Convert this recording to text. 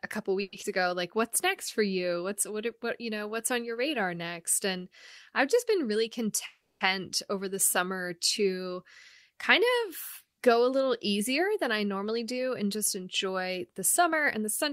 a couple weeks ago like what's next for you what's what what you know what's on your radar next and i've just been really content over the summer to kind of go a little easier than I normally do and just enjoy the summer and the